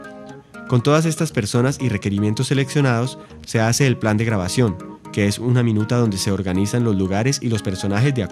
Con todas estas personas y requerimientos seleccionados se hace el plan de grabación, que es una minuta donde se organizan los lugares y los personajes de